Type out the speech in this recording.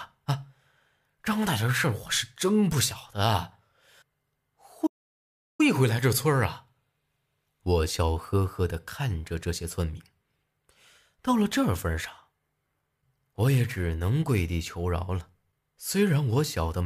吧。张大人的事儿我是真不晓得，我一回来这村儿啊。我笑呵呵的看着这些村民，到了这份上，我也只能跪地求饶了。虽然我晓得